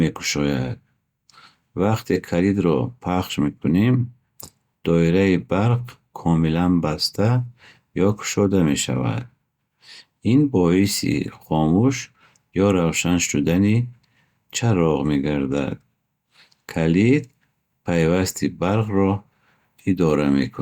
мекушояд. Вақте калидро пахш мекунем, доираи барқ комилан баста ё кушода мешавад. Ин боиси хомӯш ё равшан шудани чароғ мегардад. Калид пайвасти барқро идора